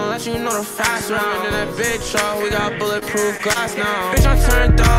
let you know the fast round. In that big truck, uh, we got bulletproof glass now. Bitch, I turned up,